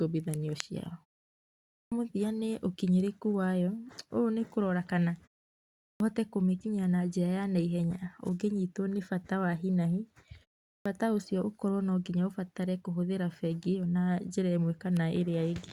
ngombithanio ciao. mũthia nĩ ũkinyĩrĩku wayo, ũũ nĩ kũrora kana ũhote kũmĩkinyĩra na njĩra ya naihenya ũngĩnyitwo nĩbata wa hinahi bata ũcio ũkorwo no nginya ũbatare kũhũthĩra bengi ĩo na njĩra ĩmwe kana ĩrĩa